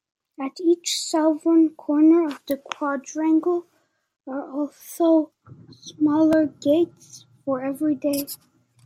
At each southern corner of the quadrangle are also smaller gates for every-day